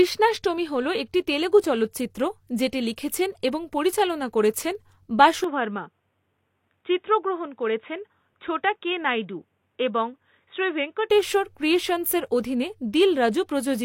কৃষ্ণাষ্টমী' হল একটি তেলুগু চলচ্চিত্র যেটি লিখেছেন এবং পরিচালনা করেছেন বাসু ভার্মা, চিত্রগ্রহণ করেছেন ছোটা কে. নাইডু, এবং শ্রী ভেঙ্কটেশ্বর ক্রিয়েশন্সের অধীনে দিল রাজু প্রযোজিত।